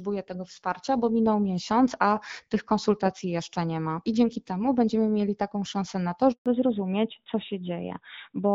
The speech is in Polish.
tego wsparcia, bo minął miesiąc, a tych konsultacji regulacji jeszcze nie ma. I dzięki temu będziemy mieli taką szansę na to, żeby zrozumieć, co się dzieje, bo